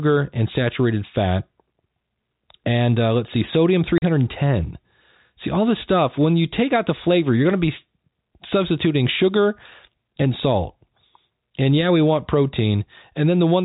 sugar and saturated fat. And uh, let's see, sodium 310. See, all this stuff, when you take out the flavor, you're going to be substituting sugar and salt. And yeah, we want protein. And then the one